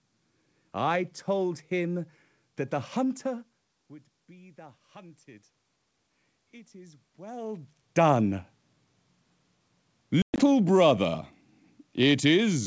I told him that the hunter would be the hunted. It is well done. Little brother, it is